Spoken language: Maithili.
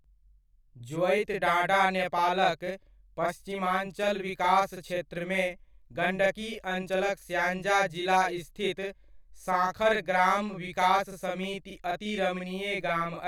ज्वइतडाँडा नेपालक पश्चिमाञ्चल विकास क्षेत्रमे गण्डकी अञ्चलक स्याङ्जा जिला स्थित साँखर ग्राम विकास समिति अति रमणीय गाम